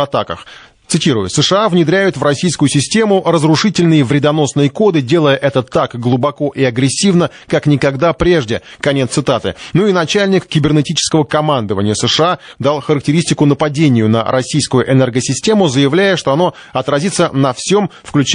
кибератаках. Цитирую. США внедряют в российскую систему разрушительные вредоносные коды, делая это так глубоко и агрессивно, как никогда прежде. Конец цитаты. Ну и начальник кибернетического командования США дал характеристику нападению на российскую энергосистему, заявляя, что оно отразится на всем, включая